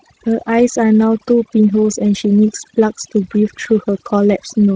her eyes are now two pinholes and she needs plugs to breathe through her collapsed